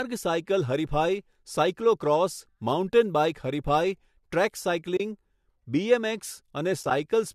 Cycle હરિફાઇ, cyclo cross, mountain bike હરિફાઇ, track cycling, BMX. અને સાઇકલ